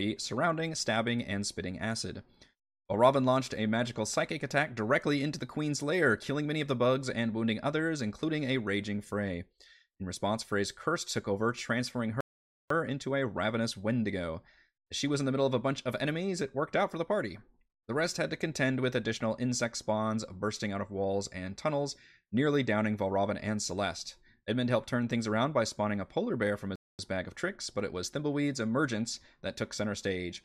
surrounding, stabbing, and spitting acid. While Robin launched a magical psychic attack directly into the queen's lair, killing many of the bugs and wounding others, including a raging Frey. In response, Frey's curse took over, transferring her into a ravenous wendigo. As she was in the middle of a bunch of enemies, it worked out for the party. The rest had to contend with additional insect spawns bursting out of walls and tunnels, nearly downing Valravn and Celeste. Edmund helped turn things around by spawning a polar bear from his bag of tricks, but it was Thimbleweed's emergence that took center stage.